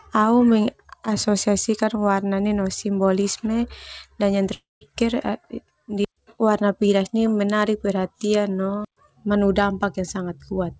Au mengasosiasikan warna nia no simbolisme dan yang terpikir warna pilas nia menarik perhatian no manu dampak yang sangat kuat.